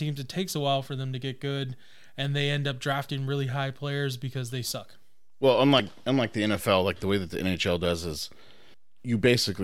teams it takes a while for them to get good and they end up drafting really high players because they suck well unlike unlike the nfl like the way that the nhl does is you basically